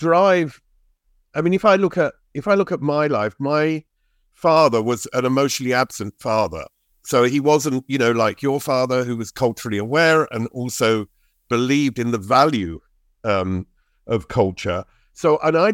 drive. I mean, if I look at if I look at my life, my father was an emotionally absent father, so he wasn't, you know, like your father who was culturally aware and also believed in the value um, of culture. So, and I